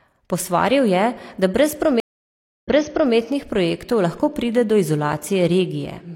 Posvaril je, da brez prometnih projektov lahko pride do izolacije regije.